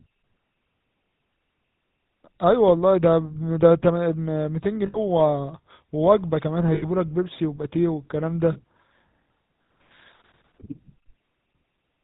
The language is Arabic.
ايوه والله ده ده تم- 200 جنيه و... ووجبه كمان هيجيبوا لك بيبسي وباتيه والكلام ده